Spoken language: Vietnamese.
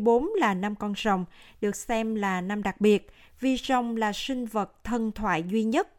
là năm con rồng, được xem là năm đặc biệt vì rồng là sinh vật thần thoại duy nhất